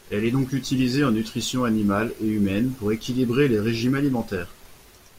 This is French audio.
Elle est donc utilisée en nutrition animale et humaine pour équilibrer les régimes alimentaires.